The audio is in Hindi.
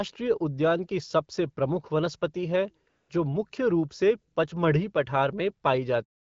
राष्ट्रीय उद्यान की सबसे प्रमुख वनस्पति है जो मुख्य रूप से पचमढ़ी पठार में पाई जाती है।